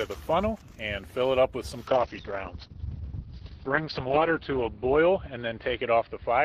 of the funnel, and fill it up with some coffee grounds. Bring some water to a boil and then take it off the fire